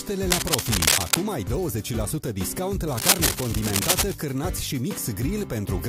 Paștele la Profi! Acum ai 20% discount la carne condimentată, cârnați și mix grill pentru